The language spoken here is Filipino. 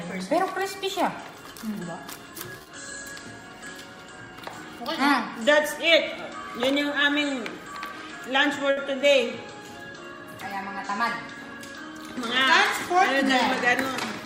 Pero crispy siya. Hmm. Diba? Okay ah. that's it. Yun yung aming lunch for today. Kaya mga tamad mga transport ano na magano